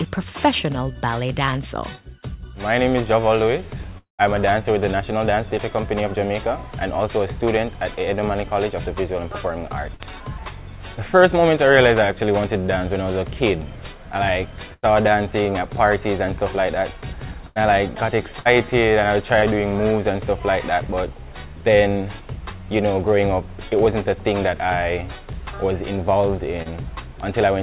a professional ballet dancer. My name is Javal Lewis. I'm a dancer with the National Dance Theatre Company of Jamaica and also a student at Edna Manley College of the Visual and Performing Arts. The first moment I realized I actually wanted to dance when I was a kid. I like saw dancing at parties and stuff like that and I like got excited and I tried doing moves and stuff like that but then you know growing up it wasn't a thing that I was involved in until I went